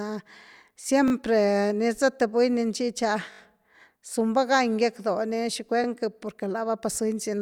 siempre niza th buny ny nxich ah sunva gan giackdoh ni ¿chicuen? Porque lava pacënci ni